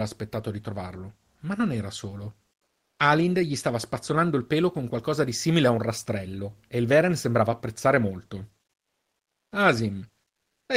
aspettato di trovarlo, ma non era solo. Alind gli stava spazzolando il pelo con qualcosa di simile a un rastrello e il Veren sembrava apprezzare molto. Asim,